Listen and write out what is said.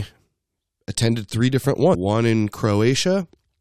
attended three different ones one in Croatia,